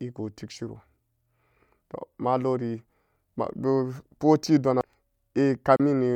eku tigshira to malori poti donan ekumini